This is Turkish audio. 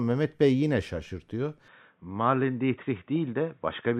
Mehmet Bey yine şaşırtıyor. Marlin Dietrich değil de başka